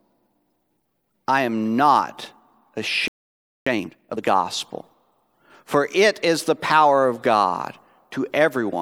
I am not ashamed of the gospel, for it is the power of God to everyone